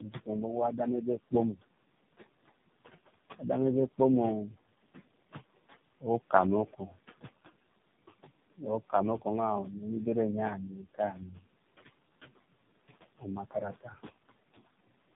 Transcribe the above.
zhi ke boya adami ebo kpomo awu okami oko ngha mi bire nya iya mi. mi bi kaya mi mo maka karata